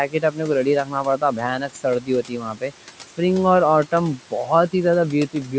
جیکٹ اپنے کو ریڈی رکھنا پڑتا، بھیانک سردی ہوتی وہاں پہ۔ سپرنگ اور آٹم بہت ہی زیادہ